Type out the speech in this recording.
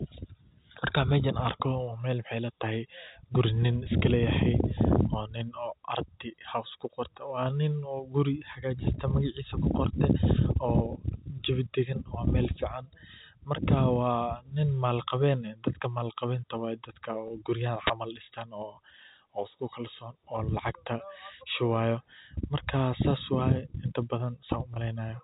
Marka meshan arkoh waxa ilatahay kuuri nin ilatahay wa nin oo kuuri hagajistoh oo magaceesa qortay oo jawi dagan wa meelbfican marka wa nin malaqaveeyn dadka malbqabenka dadka guuriyaha caml distaan , oo iskukalson lacagta marka sas waye intabdan sas Aya u malaynaya